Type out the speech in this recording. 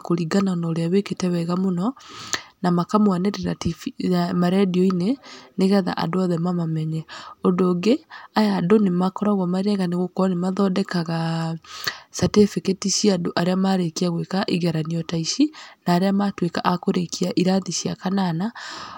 kũringana na ũrĩa wĩkĩte wega mũno, na makamwanĩrĩra marendiũ-inĩ, nĩgetha andũ othe mamamenye. Ũndũ ũngĩ, aya andũ nĩ makoragwo marĩ ega nĩgũkorwo nĩ mathondekaga catĩbĩkĩti cia andũ arĩa marĩkia gwĩka igeranio ta ici, na arĩa matuĩka akũrĩkia irathi cia kanana,